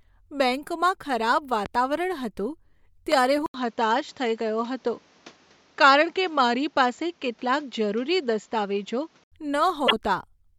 બેંકમાં ખરાબ વાતાવરણ હતું ત્યારે હું હતાશ થઈ ગયો હતો કારણ કે મારી પાસે કેટલાક જરૂરી દસ્તાવેજો નહોતા.